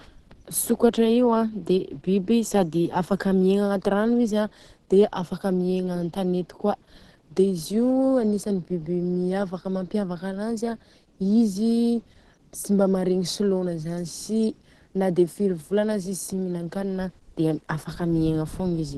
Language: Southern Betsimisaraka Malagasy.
Sokatra io a dia biby sady afaka miegna agnaty rano izy a dia afaka miegna antanety koa. Dia izy io agnisany biby miavaka. Mampiavaka ananjy a izy i tsy mba maregny solôna zany si, nade firy volana aza izy tsy mihinan-kanina dia afaka miegna fogna izy.